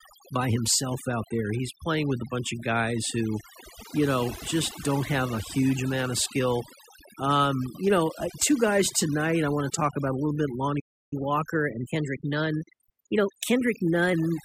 by himself out there. He's playing with a bunch of guys who, you know, just don't have a huge amount of skill um, you know, uh, two guys tonight I want to talk about a little bit Lonnie Walker and Kendrick Nunn. You know, Kendrick Nunn,